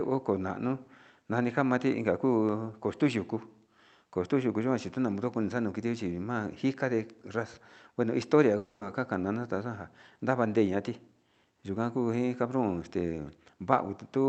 ho ko'o njano nani njamate inka akuu koxtu yuku kutu yuku yikuan chi tona moko nii xani no kit yuu chi man xhika, tande kuan historia kakanaxta xaka nrava ne'e ñati yuu kuu in cabron este vautu